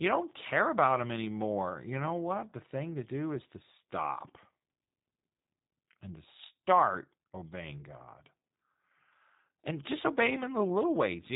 you don't care about Him anymore, you know what? The thing to do is to stop and to start obeying God. And just obey Him in the little ways, you